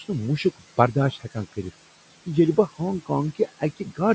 نہٕ مُشُک برداشت ہیکان کٔرتھ ییٚلہ بہٕ ہانگ کانگ کہِ اکِہ گاڈٕ